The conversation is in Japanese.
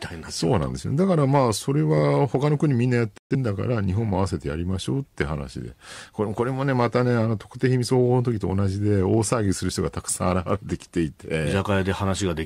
たいな。そうなんですよ。だからまあ、それは他の国みんなやってんだから、日本も合わせてやりましょうって話で。これこれもね、またね、あの、特定秘密保護の時と同じで、大騒ぎする人がたくさん現れてきていて。居酒屋で話がで